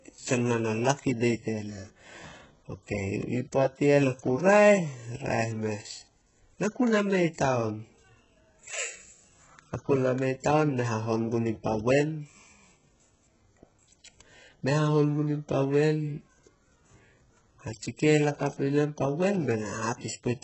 son guana laki dei tena. Poat i eh na ku raeh- raeh mes. Na ku na mei taon. Na ku na mei taon, me hahon gun in pa wen- me hahon gun in pa wen, hasikel hakap ina pa wen bena hapis poit